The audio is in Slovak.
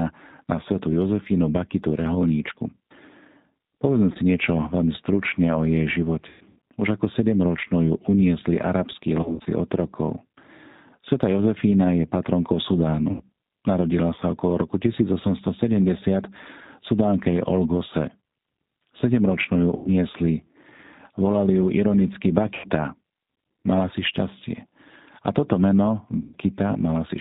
na svetu Jozefínu Bakitu Reholníčku. Povedzme si niečo veľmi stručne o jej živote. Už ako sedemročnú ju uniesli arabskí lovci otrokov. Sveta Jozefína je patronkou Sudánu. Narodila sa okolo roku 1870 sudánkej Olgose. Sedemročnú ju uniesli. Volali ju ironicky Bakita. Mala si šťastie. A toto meno Bakita mala si